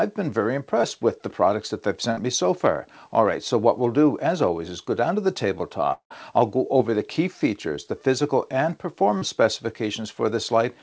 I've been very impressed with the products that they've sent me so far. All right, so what we'll do, as always, is go down to the tabletop. I'll go over the key features, the physical and performance specifications for this light,